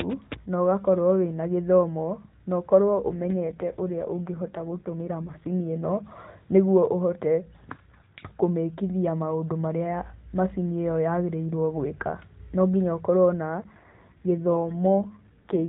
na ũgakorwo wĩna gĩthomo no ũkorwo ũmenyete ũrĩa ũngĩhota gũtũmĩra macini ĩno nĩguo ũhote kũmĩkithia maũndũ marĩa macini ĩyo yagĩrĩirwo gwĩka, no nginya ũkorwo na gĩthomo kĩa